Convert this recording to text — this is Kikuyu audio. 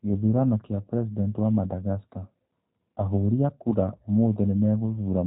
Githurano kia President wa Madagascar:Ahũri aakura ũmũthĩ nimegũthura